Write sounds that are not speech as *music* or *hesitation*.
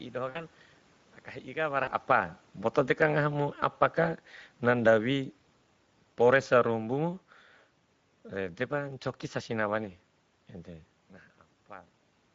doho aka hi'i ka wara apa, mboto dekamu ngaha apa ka nan dawi mpore sarumbumu, ede pa ncoki sasi nawani *hesitation* ngaha apa